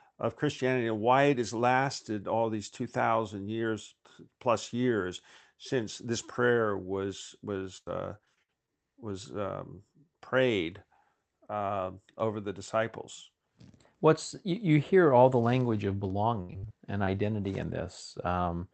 of Christianity and why it has lasted all these 2,000 years plus years since this prayer was was uh, was um, prayed uh, over the disciples. What's you, you, hear all the language of belonging and identity in this. Um,